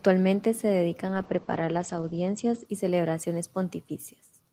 Actualmente se dedican a preparar las audiencias y celebraciones pontificias.